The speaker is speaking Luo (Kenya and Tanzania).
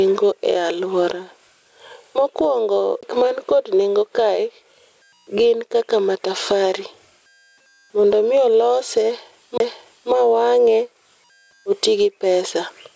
nengo e alwora. Mokuongo gik man kod nengo kae gin kata matafari, mondo mi olose ma wang'e, oti gi pesa,